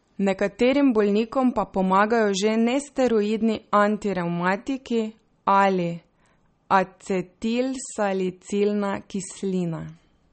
Nekaterim bolnikom pa pomagajo že nesteroidni antirevmatiki ali acetilsalicilna kislina.